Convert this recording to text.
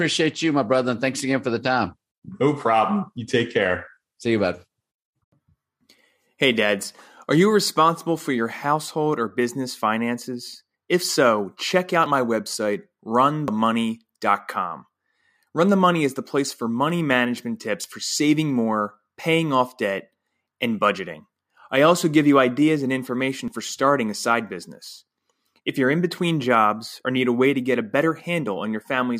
appreciate you, my brother. And thanks again for the time. No problem. You take care. See you, bud. Hey, dads. Are you responsible for your household or business finances? If so, check out my website, runthemoney.com. Run the Money is the place for money management tips for saving more, paying off debt, and budgeting. I also give you ideas and information for starting a side business. If you're in between jobs or need a way to get a better handle on your family's